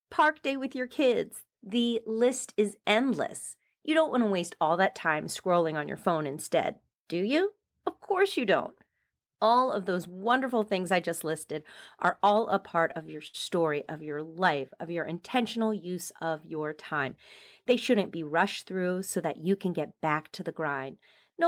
park day with your kids? The list is endless. You don't want to waste all that time scrolling on your phone instead, do you? Of course you don't. All of those wonderful things I just listed are all a part of your story, of your life, of your intentional use of your time. They shouldn't be rushed through so that you can get back to the grind. No